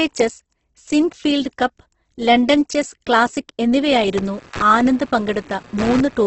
chess, Sinquefield cup, London chess classic എന്നിവയായിരുന്നു ആനന്ദ് പങ്കെടുത്ത മൂന്ന്